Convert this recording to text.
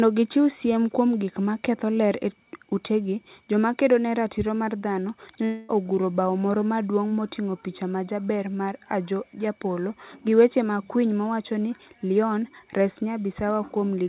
gichiw siem kuom gik ma ketho ler e utegi, joma kedo ne ratiro mar dhano, nyocha oguro bao moro maduong ' moting'o picha ma jaber mar Ajoh Japolo, gi weche makwiny mawacho ni: "Leon, res Nyabisawa kuom